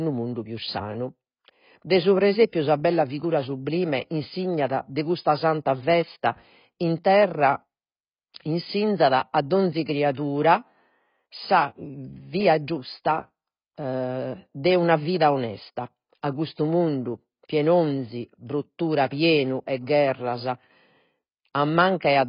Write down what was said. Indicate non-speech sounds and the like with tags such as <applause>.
mundu pius sanu. De su presepiu sa bella figura sublime insignat de custa santa festa, in terra insinzat a d'onzi criadura sa <hesitation> via giusta <hesitation> de una vida onesta, a custu mundu <unintelligible> bruttura, pienu 'e gherras a manca e a